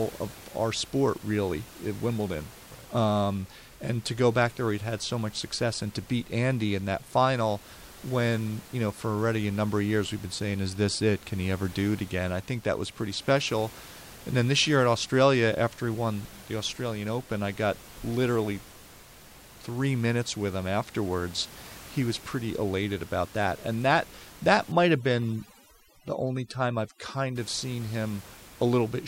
of our sport, really, at Wimbledon. Right. Um, and to go back there, he'd had so much success, and to beat Andy in that final, when you know for already a number of years we've been saying, "Is this it? Can he ever do it again?" I think that was pretty special. And then this year at Australia, after he won the Australian Open, I got literally three minutes with him afterwards. He was pretty elated about that, and that that might have been the only time I've kind of seen him a little bit